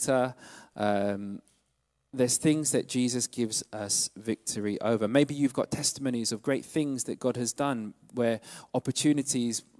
Um, there's things that Jesus gives us victory over. Maybe you've got testimonies of great things that God has done, where opportunities